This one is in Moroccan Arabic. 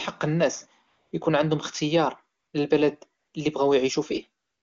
حق الناس اكون عندهم اختيار للبلد الي بغاو اعيشو فيه؟